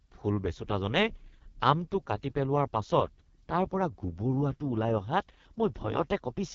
ফল বেচোঁতাজনে আমটো কাটি পেলোৱাৰ পাছত তাৰ পৰা গুবৰুৱাটো ওলাই অহাত মই ভয়তে কঁপিছিলোঁ